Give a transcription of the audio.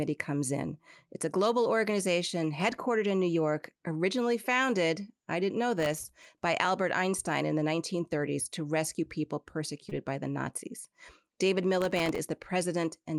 comes in. It's a global organization headquartered in New York, originally founded, I didn't know this, by Albert Einstein in the 1930s to rescue people persecuted by the Nazis. David Miliband is the president and